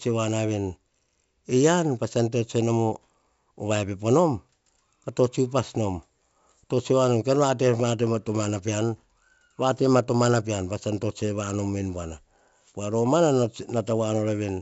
veri. E yian pats tsa tso tsue nom o va epepo nom ka totsoe upas nom, kan vete o mana pean, pean pats tsotsoe nom veni buana pa romana nara nata wan nora ven,